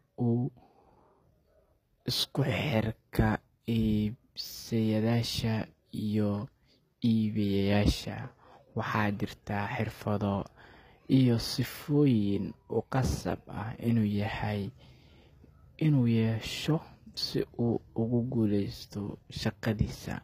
isku xirka iibsadayaasha iyo iibiyeyaasha, waxaana jirta xirfado iyo sifooyin uu khasab u yahay inuu yeesho si uu ugu guuleysto shaqadiisa.